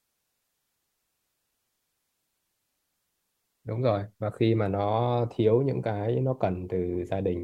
đúng rồi và khi mà nó thiếu những cái nó cần từ gia đình